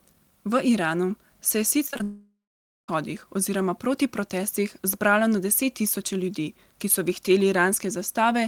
V Iranu se je sicer shodih oziroma protiprotestih zbralo na deset tisoče ljudi, ki so vihteli iranske zastave